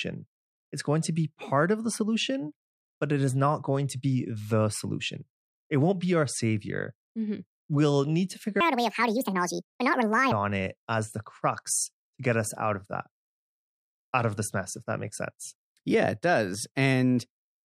It's going to be part of the solution, but it is not going to be the solution. It won't be our savior. Mm-hmm we'll need to figure out a way of how to use technology, but not rely on it as the crux to get us out of that, out of this mess, if that makes sense. Yeah, it does. And